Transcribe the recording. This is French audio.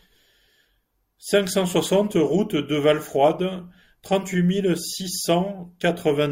cinq cent soixante route de Valfroide, trente-huit mille six cent quatre-vingt-dix